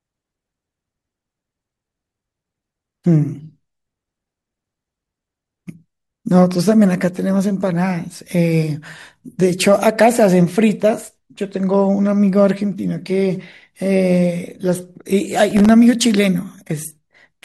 mm. Nosotros también acá tenemos empanadas. eh, de hecho, acá se hacen fritas. Yo tengo un amigo argentino que eh, las y hay un amigo chileno es,